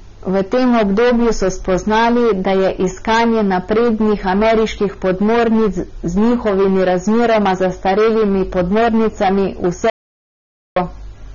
V tem obdobju so spoznali, da je iskanje naprednih ameriških podmornic z njihovimi razmeroma zastarelimi podmornicami vse